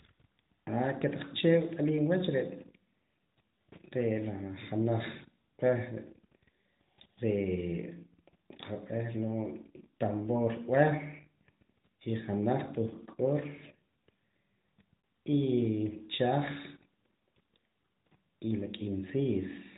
kotaq chee' wat'aliim wach re' re' la janaj b'eh re' qa'b'eh loo' tambor b'eh y janaj tuhkuur y chaj y la k'insiis